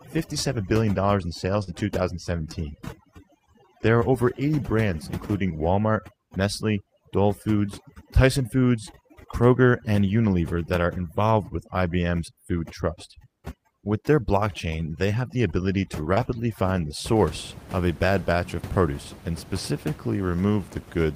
$57 billion in sales in 2017. There are over 80 brands, including Walmart, Nestle, Dole Foods, Tyson Foods, Kroger, and Unilever that are involved with IBM's Food Trust. With their blockchain, they have the ability to rapidly find the source of a bad batch of produce and specifically remove the goods